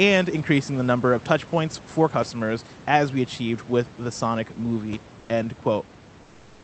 and increasing the number of touchpoints for customers, as we achieved with the Sonic movie. End quote.